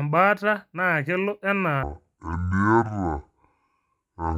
embaata naa kelo anaa eniata